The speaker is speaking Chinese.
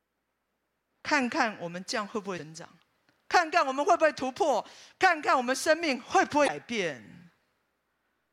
看看我们这样会不会成长？看看我们会不会突破？看看我们生命会不会改变？